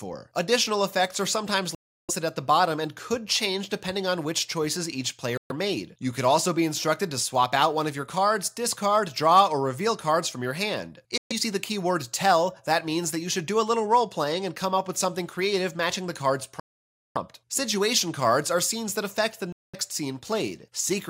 for. Additional effects are sometimes listed at the bottom and could change depending on which choices each player made. You could also be instructed to swap out one of your cards cards, discard, draw, or reveal cards from your hand. If you see the keyword tell, that means that you should do a little role playing and come up with something creative matching the card's prompt. Situation cards are scenes that affect the next scene played. Secrets